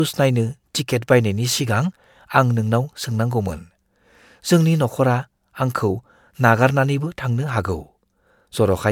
नायनो टिकेट बायनायनि सिगां आं नोंनाव सोंनांगौमोन। जोंनि नख'रा आंखौ नागारनानैबो थांनो हागौ, जरखायै